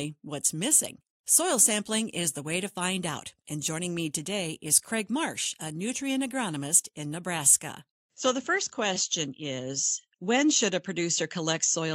what's missing. Soil sampling is the way to find out. And joining me today is Craig Marsh, a Nutrien agronomist in Nebraska. So the first question is when should a producer collect soil